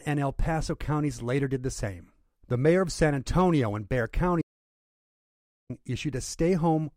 and El Paso counties later did the same. The mayor of San Antonio and Bexar County issued a stay home